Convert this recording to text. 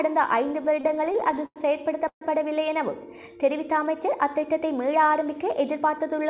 கடந்த ஐந்து வருடங்களில் அது செயற்படுத்தப்படவில்லை எனவும் தெரிவித்த அமைச்சர் அத்திட்டத்தை மீள ஆரம்பிக்க எதிர்பார்த்துள்ளதாகவும்